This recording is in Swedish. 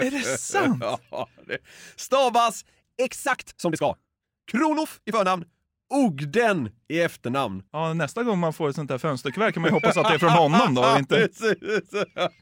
Är det sant? Ja, det stavas exakt som det ska. Kronof i förnamn, Ogden i efternamn. Ja, nästa gång man får ett sånt där fönsterkuvert kan man ju hoppas att det är från honom då. Inte...